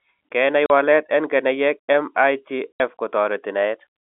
Kenai walet en keneyeek MITF kotereti naet.